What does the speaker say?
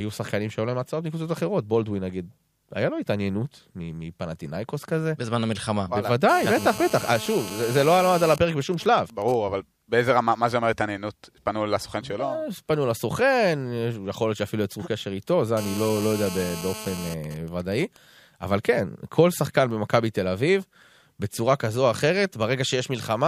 היו שחקנים שהיו להם הצעות מקבוצות אחרות, בולדווין נגיד, היה לו התעניינות מפנטינאיקוס כזה. בזמן המלחמה. בוודאי, בטח, בטח. שוב, זה לא עמד על הפרק בשום שלב. ברור, אבל באיזה רמה, מה זה אומר התעניינות? פנו לסוכן שלו? אה, פנו לסוכן, יכול להיות שאפילו יצרו קשר איתו, זה אני לא, לא יודע באופן אה, ודאי. אבל כן, כל שחקן במכבי תל אביב, בצורה כזו או אחרת, ברגע שיש מלחמה,